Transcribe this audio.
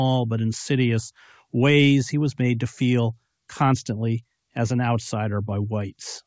but insidious ways he was made to feel constantly as an outsider by whites.